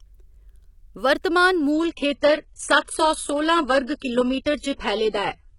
वर्तमान मूल खेतर सत्त सौ सोलां वर्ग किलोमीटर च फैले दा ऐ।